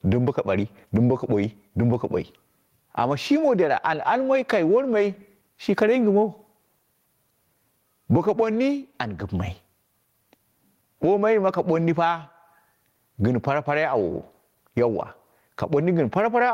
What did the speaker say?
dun boko baghi dum boko baghi, dumboko baghi, amma shi mu dera an almai kai wormai shi kara yingɨmowo, boka ɓoni an gɨpemai por mandin boka ɓonni pa gɨn paraparau awowo, yanwo ku bonni gɨn paraparau